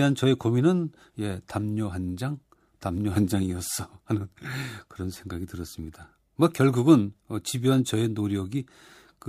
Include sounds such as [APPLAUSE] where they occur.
대한 저의 고민은 예 담요 한장 담요 한 장이었어 [LAUGHS] 하는 그런 생각이 들었습니다. 뭐 결국은 어, 집요한 저의 노력이 그